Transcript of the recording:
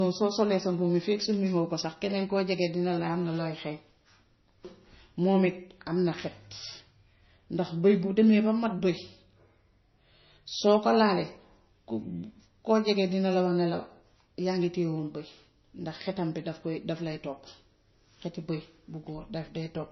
noonu, boo solee sa mbub mi feek summiwoo ko sax keneen koo jege dina la wax am na looy xeeñ. Moom it am na xet ndax bëy bu demee ba mat bëy soo ko laalee koo jege dana la wax ne yaa ngi tëyewoon bëy ndax xetam bi daf koy daf lay topp. Xetu bëy bu góor daf dee toppe.